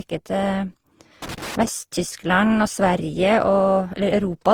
rekke til Vest-Tyskland og Sverige og eller Europa,